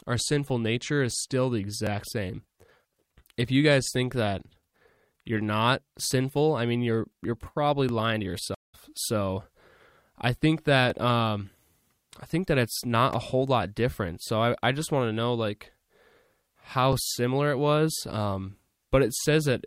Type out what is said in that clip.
our sinful nature is still the exact same. If you guys think that you're not sinful, I mean you're you're probably lying to yourself. So I think that um I think that it's not a whole lot different. So I, I just want to know like how similar it was. Um but it says that